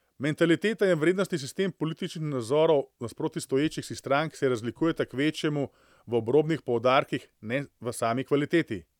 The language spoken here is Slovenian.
Mentaliteta in vrednostni sistem političnih nazorov nasproti stoječih si strank se razlikujeta kvečjemu v obrobnih poudarkih, ne v sami kvaliteti.